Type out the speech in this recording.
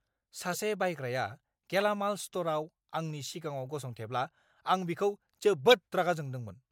सासे बायग्राया गेलामाल स्ट'रआव आंनि सिगाङाव गसंथेब्ला आं बिखौ जोबोद रागा जोंदोंमोन!